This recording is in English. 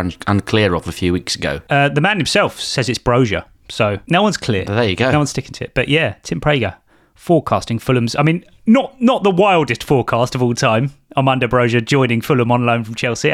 un- unclear of a few weeks ago. Uh, the man himself says it's Brozier. So no one's clear. There you go. No one's sticking to it. But yeah, Tim Prager forecasting Fulham's. I mean, not not the wildest forecast of all time. Amanda Brozier joining Fulham on loan from Chelsea, I